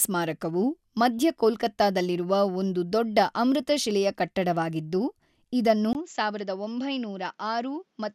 ಸ್ಮಾರಕವು ಮಧ್ಯ ಕೋಲ್ಕತ್ತಾದಲ್ಲಿರುವ ಒಂದು ದೊಡ್ಡ ಅಮೃತಶಿಲೆಯ ಕಟ್ಟಡವಾಗಿದ್ದು, ಇದನ್ನು ೧೯೦೬